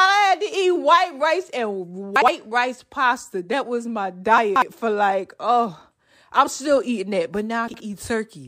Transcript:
I had to eat white rice and white rice pasta. That was my diet for like, oh, I'm still eating it, but now I can eat turkey.